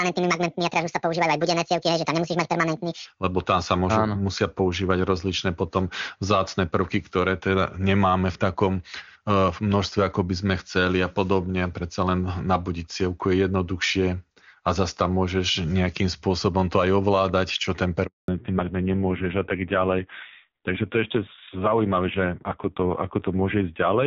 permanentnými magnetmi a teraz už sa používajú aj budené cievky, hej, že tam nemusíš mať permanentný, lebo tam sa môžu, musia používať rozličné potom vzácne prvky, ktoré teda nemáme v takom uh, množstve, ako by sme chceli a podobne. Predsa len nabudiť cievku je jednoduchšie a zase tam môžeš nejakým spôsobom to aj ovládať, čo ten permanentný magnet nemôžeš a tak ďalej. Takže to je ešte zaujímavé, že ako to, ako to môže ísť ďalej